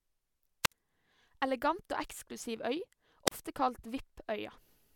Elegant og eksklusiv øy, ofte kalt "VIP- øya".